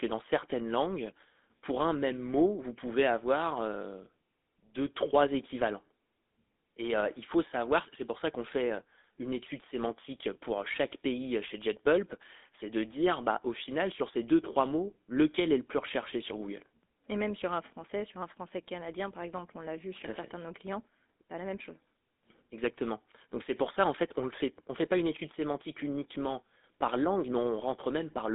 dans certaines langues, pour un même mot, vous pouvez avoir euh, deux, trois équivalents. Et euh, il faut savoir, c'est pour ça qu'on fait euh, une étude sémantique pour chaque pays chez JetPulp, c'est de dire, bah, au final, sur ces deux, trois mots, lequel est le plus recherché sur Google Et même sur un français, sur un français canadien, par exemple, on l'a vu sur certains de nos clients, pas la même chose. Exactement. Donc c'est pour ça, en fait, on ne fait pas une étude sémantique uniquement par langue, mais on rentre même par le